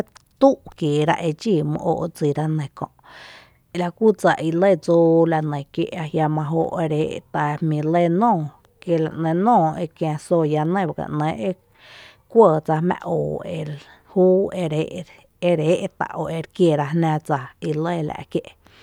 tuu’ kieera e dxí óó’ dsira nɇ kö’. Laku dsa i lɇ dsóo kié’ ajiama joo’ ere é’ eta jmíi’ lɇ nóoó, la nɇɇ’ nóoó ekïa sóya nɇ byga nɇɇ’ kuɇ dsa jmⱥⱥ oo júú ere é’ ta’ o ere kiéra jná dsa i lɇ la’ kié’,